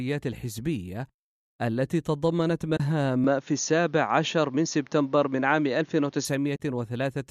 الحزبية التي تضمنت مهام في السابع عشر من سبتمبر من عام 1943